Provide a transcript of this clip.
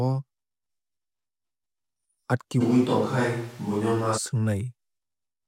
o atkiwui tongkhai buino ma swngnai.